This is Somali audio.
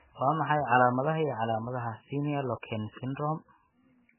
Waa maxay calaamadaha iyo calaamadaha Senior Loken Syndrome?